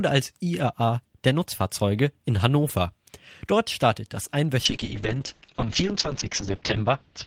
als IAA der Nutzfahrzeuge in Hannover. Dort startet das einwöchige Event am 24. September